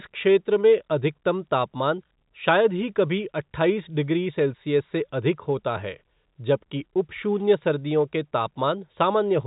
क्षेत्र में अधिकतम तापमान शायद ही कभी अट्ठाईस डिग्री सेल्सियस से अधिक होता है जबकि उप शून्य सर्दियों के तापमान सामान्य